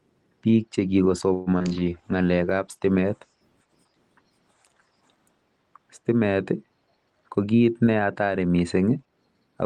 biik chekikosomanji ng'alekab stimet. Stimet ko kiit ne hatari mising